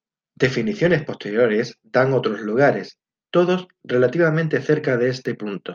Definiciones posteriores dan otros lugares, todos relativamente cerca de este punto.